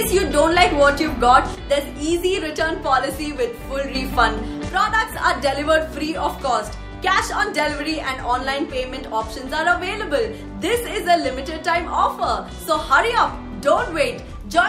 you don't like what you've got, there's easy return policy with full refund. Products are delivered free of cost. Cash on delivery and online payment options are available. This is a limited time offer. So hurry up, don't wait. Join